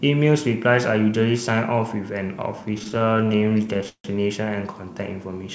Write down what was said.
emails replies are usually signed off with an officer name designation and contact information